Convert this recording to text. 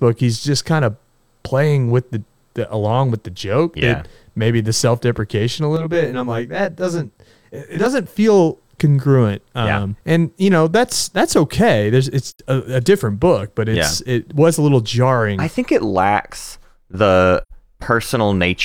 book, he's just kind of playing with the, the along with the joke, yeah. maybe the self deprecation a little bit. And I'm like, that doesn't, it doesn't feel congruent. Um, yeah. And you know that's that's okay. There's it's a, a different book, but it's yeah. it was a little jarring. I think it lacks the personal nature